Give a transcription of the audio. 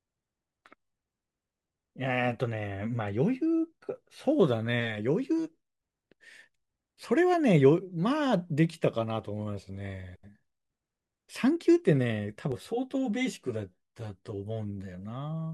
えーっとね、まあ余裕か、そうだね、余裕、それはね、よ、まあできたかなと思いますね。3級ってね、多分相当ベーシックだったと思うんだよな。